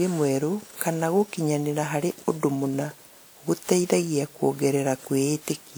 mwerũ kana gũkinyanĩra harĩ ũndũ mũna gũteithagia kuongerera kwĩĩtĩkia.